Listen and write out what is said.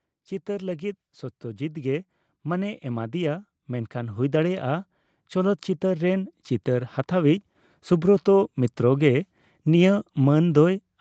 ᱪᱤᱛᱟᱹᱨ ᱞᱟᱹᱜᱤᱛ ᱥᱚᱛᱛᱚᱡᱤᱛᱜᱮᱢᱟᱹᱱᱮ ᱮᱢᱟᱫᱤᱭᱟ, ᱢᱮᱱᱠᱷᱟᱱ ᱦᱩᱭᱫᱟᱲᱮᱭᱟᱜᱼᱟ ᱪᱚᱞᱚᱛ ᱪᱤᱛᱟᱹᱨ ᱨᱮᱱ ᱪᱤᱛᱟᱹᱨ ᱦᱟᱛᱟᱣᱤᱪ ᱥᱩᱵᱨᱚᱛᱚ ᱢᱤᱛᱨᱚ ᱜᱮ ᱱᱤᱭᱟᱹ ᱢᱟᱹᱱ ᱫᱚᱭ